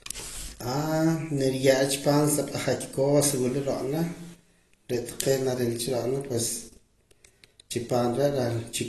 niruye'ra chi paam sa p'ajik' cosa wula ro'na re' taqee' narilacha ro'na pues chi paam re' reh